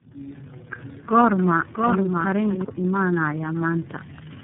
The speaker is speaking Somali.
goorma ayuu tareenku imanayaa maanta